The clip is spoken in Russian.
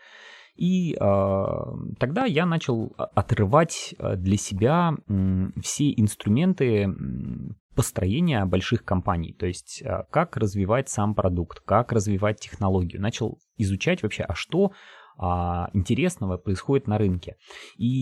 И э, тогда я начал отрывать э, для себя все инструменты построения больших компаний, то есть э, как развивать сам продукт, как развивать технологию. Начал изучать вообще, а что а, интересного происходит на рынке. И